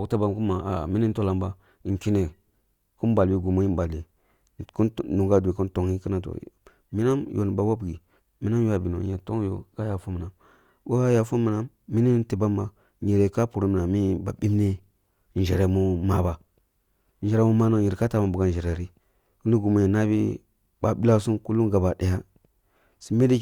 tibam ki na ma mini ni tolam ba ki kene kin balbi gimin balli kin dunga dwe kin tohgyi kina toh, minam yoh ni ba tangi minam eh yoh biroh kin tong yoh na toh, yohni ba wogi minam ywa benoh ehn yer tong yoh ka yafi minam boh ah yafo minam, mīn ni tebam ba ehn yereh ka puri minam ah mi ba bipne nʒereh mi maba nʒereh mi manang ehn yereh ka tabam wureh nʒerehni mini gini ya nabi balasum kulung gaba daya, su meti